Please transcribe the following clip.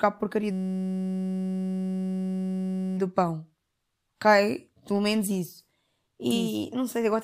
trocar porcaria do pão. Ok? Pelo menos isso. E não sei, agora está sempre achatado, já não é aquela coisa.